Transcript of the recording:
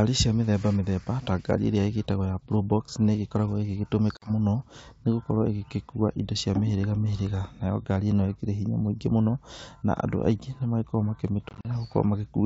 cia mithemba mithemba, na ngari iria igĩtagwo ya probox nĩ igĩkoragwo igĩtũmĩka mũno, nĩgũkorwo igĩkuua indo cia mĩhĩrĩga mĩhĩrĩga, nayo ngari ĩno ĩkĩrĩ hinya mũingĩ mũno, na andũ aingĩ nĩ magĩkoragwo